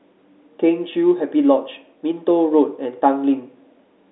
Kheng Chiu Happy Lodge Minto Road and Tanglin